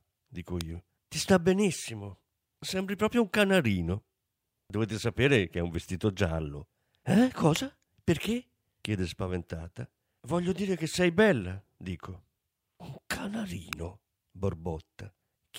dico io. Ti sta benissimo. Sembri proprio un canarino. Dovete sapere che è un vestito giallo. Eh? Cosa? Perché? chiede spaventata. Voglio dire che sei bella, dico. Un canarino, borbotta. Chi